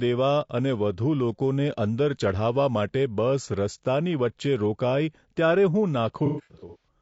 દેવા અને વધુ લોકોને અંદર ચઢાવવા માટે બસ રસ્તાની વચ્ચે રોકાઈ ત્યારે હું નાખુશ હતો.